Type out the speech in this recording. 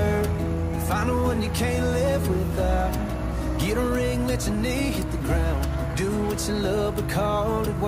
dirt. Find a one you can't live without. Get a ring, let your knee hit the ground. Do what you love, but call it